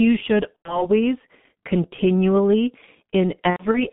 you should always, continually, in every